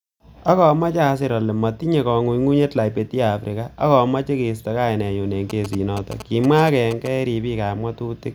'Ak amoche asir ole motinyen koing'unyng'unyet Liberty Afrika ak amoche keisto kainenyun en kesinoton,"Kimwa agenge en ribikab ng'atutik